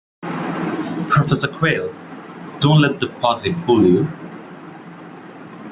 Professor Quail: Don't let the posy fool you!